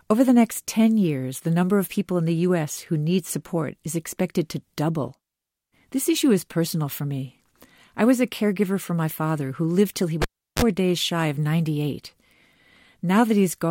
Over the next 10 years, the number of people in the U.S. who need support is expected to double. This issue is personal for me. I was a caregiver for my father who lived till he days shy of 98. Now that he's